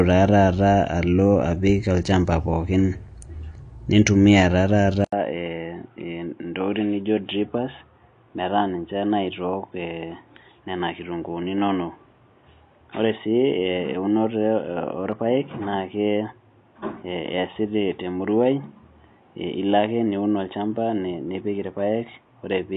taa taata alo apik olchampa pookin. nintumia taa taata intokitin neijo drippers meta ninche naitook te nena kitunkuuni inono. ore sii eunoto orpaek naa keesi temurua ai.ilo ake niun olchampa nipik irpaek ore pee